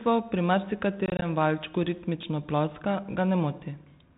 pri marsikaterem valčku ritmično ploska, ga ne moti.